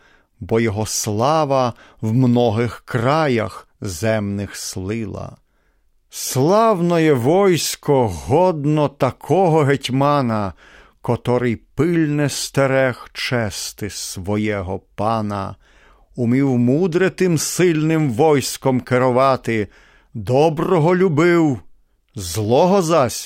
бо його слава в многих краях земних слила. Славноє войско, годно такого гетьмана, котрий пильне стерег чести свого пана, умів мудре тим сильним войском керувати, доброго любив, злого зась